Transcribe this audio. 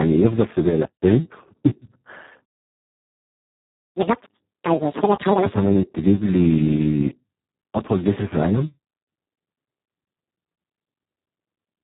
يعني يفضل في بالك فاهم بالظبط طيب ماشي هجيب لك حاجة مثلا تجيب لي اطول جسر في العالم